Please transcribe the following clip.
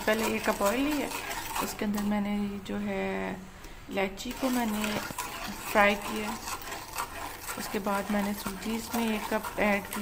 पहले एक cup oil लिया उसके अंदर मैंने जो है इलायची को मैंने फ्राई किया उसके बाद मैंने सूजी इसमें एक कप ऐड की